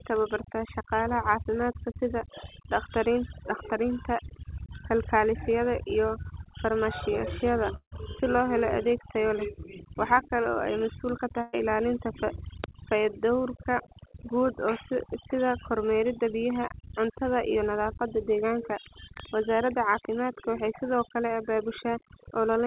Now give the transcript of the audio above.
tawabarta shaqalaha cafimadka sidha daqtarinta, kalkalisadha iyo farmeshiyadha si lohelo adheg taya leh, waxa kala oo eyy masul katahay ilalinta feydorka guud sidha kormerida biyaha cuntadha iyo nadhafada deganka, wazarada cafimadka waxa sidokle ababusha ololeyn